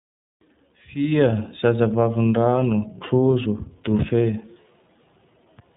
Fia, zavavandrano, trozo, dôfe.